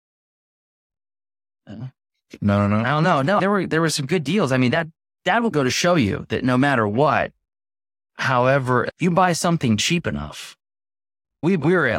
ever happened with that one? Uh-huh. No, no, no. I don't know. No, there were there were some good deals. I mean that that will go to show you that no matter what, however, if you buy something cheap enough, we we were at